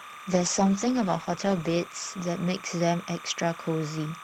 there's something about hotel beds that makes them extra cosy